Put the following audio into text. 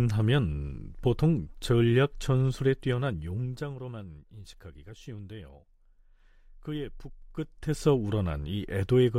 하면 보통 전략 전술에 뛰어난 용장으로만 인식하기가 쉬운데요. 그의 북끝에서 우러난 이 애도의